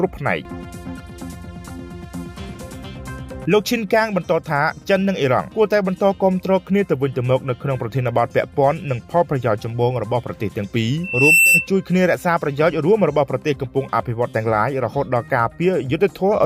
្រប់ផ្នែក។លោកឈិនកាងបន្តថាចិននិងអ៊ីរ៉ង់គួរតែបន្តគ្រប់គ្រងគ្នាទៅវិញទៅមកនៅក្នុងប្រធានបទពាក់ព័ន្ធនឹងផលប្រយោជន៍ចម្បងរបស់ប្រទេសទាំងពីររួមទាំងជួយគ្នារក្សាប្រយោជន៍រួមរបស់ប្រទេសកំពុងអភិវឌ្ឍទាំងឡាយរហូតដល់ការពារយុទ្ធធម៌